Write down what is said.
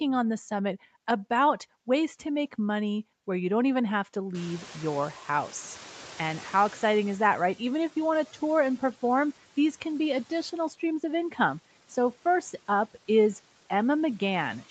on the summit about ways to make money where you don't even have to leave your house. And how exciting is that, right? Even if you want to tour and perform, these can be additional streams of income. So, first up is Emma McGann.